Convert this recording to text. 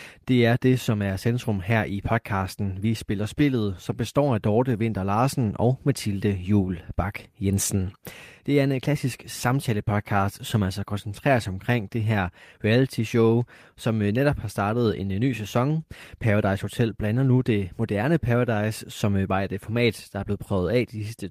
Det er det, som er centrum her i podcasten Vi Spiller Spillet, som består af Dorte Vinter Larsen og Mathilde Jul Bak Jensen. Det er en øh, klassisk samtale-podcast, som altså koncentrerer sig omkring det her reality-show, som øh, netop har startet en øh, ny sæson. Paradise Hotel blander nu det moderne Paradise, som var det format, der er blevet prøvet af de sidste